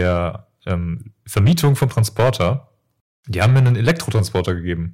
der ähm, Vermietung vom Transporter die haben mir einen Elektrotransporter gegeben.